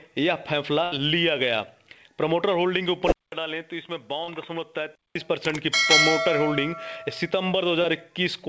यह फैसला लिया गया प्रमोटर होल्डिंग के ऊपर नजर डालें तो इसमें बावन दशमलव तैंतालीस परसेंट की प्रमोटर होल्डिंग सितंबर 2021